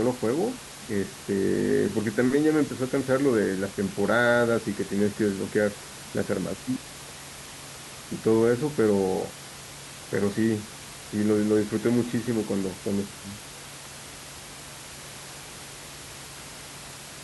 lo juego, este, porque también ya me empezó a cansar lo de las temporadas y que tenías que desbloquear las armas y todo eso, pero, pero sí, sí, lo, lo disfruté muchísimo cuando, cuando,